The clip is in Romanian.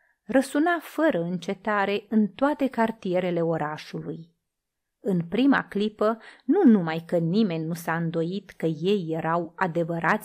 răsuna fără încetare în toate cartierele orașului. În prima clipă, nu numai că nimeni nu s-a îndoit că ei erau adevărații